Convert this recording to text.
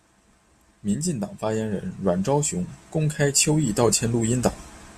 民进党发言人阮昭雄公开邱毅道歉录音档。